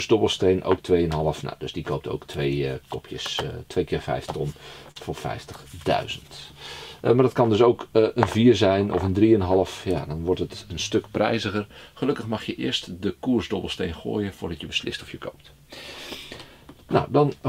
koersdobbelsteen, ook 2,5. Nou, dus die koopt ook twee kopjes, twee keer 5 ton voor 50.000. Eh, maar dat kan dus ook eh, een 4 zijn of een 3,5. Ja, dan wordt het een stuk prijziger. Gelukkig mag je eerst de koersdobbelsteen gooien voordat je beslist of je koopt. Nou, dan